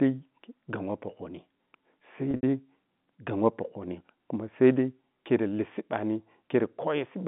ghan mopokuni saidai ghanmo po kuni khuma saidai khero cibbani kogo